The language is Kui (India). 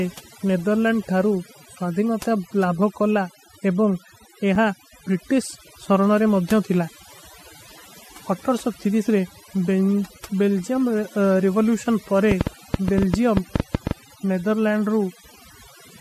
ନେଦରଲଂଡ ଥାରୂ ସ୍ଵାଧିନତ୍ଯା ବ୍ଲାଭୋ। କୋଲା ଏବଂଗ ଏହା ପ୍ରିଟିସ ସରଣରେ ମଦ୍ଯୋଂ ଥିଲା ଅଠର ସୋ ତୀରିଶ ରେ। ବେଲ୍ଜିଯମ ରେଵୋଲୂଶନ ପରେ ବେଲ୍ଜିଯମ। ନେଦରଲଂଡ ରୂ